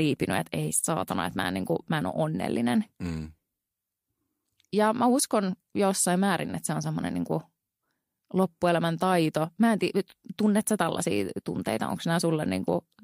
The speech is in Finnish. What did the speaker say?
riipinyt, että ei saatana, että mä en, niin kuin, mä en ole onnellinen. Mm. Ja mä uskon jossain määrin, että se on semmoinen niin loppuelämän taito. Mä en tiedä, tunnet sä tällaisia tunteita, onko nämä sulle niin kuin